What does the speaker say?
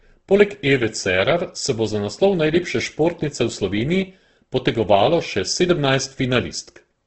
Poleg Eve Cerar se bo za naslov najlepše športnice v Slovenije potegovalo še sedemnajst finalistk.